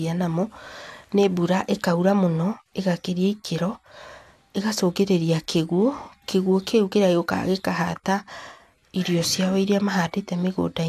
namo nĩ mbura ĩkaura mũno ĩgakĩria ikĩro ĩgacũngĩrĩria kĩguo. Kĩguo kĩu gĩũkaga gĩkahata irio ciao irĩa mahandĩte mũgũnda